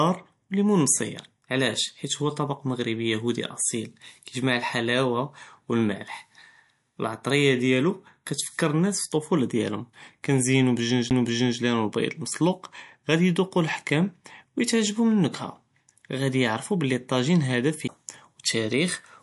דאר ו לימון מסיר, עלאש חית הוא טבק מג'רבי אסיל, קייג'מע אלחלאווה ואלמלח ואלעטריה דיאלו קטפכר מס פאלטפולה דיאלם, קנזינו בלע'לג'לן ואלבייד אלמסלוק, געדי ידוו ל חכאם, ו תעחבום אלנק'ה, געדי יעرفו בלי טאג'ין האדה פיה ו תאריח